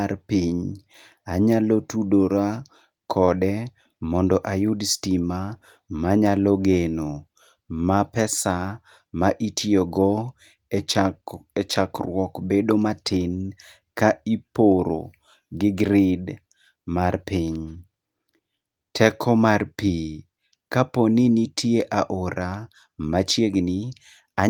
piny, anyalo tudora kode mondo ayud stima manyalo geno, ma pesa maitiogo e chak e chakrwuok bedo matin ka iporo gi grid mar piny. Teko mar pii, ka poni nitie aora machiegni,